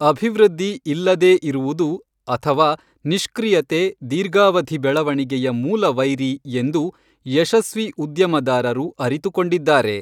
ಅಭಿವೃದ್ಧಿ ಇಲ್ಲದೇ ಇರುವುದು ಅಥವಾ ನಿಷ್ಕ್ರಿಯತೆ ದೀರ್ಘಾವಧಿ ಬೆಳವಣಿಗೆಯ ಮೂಲವೈರಿ ಎಂದು ಯಶಸ್ವಿ ಉದ್ಯಮದಾರರು ಅರಿತುಕೊಂಡಿದ್ದಾರೆ.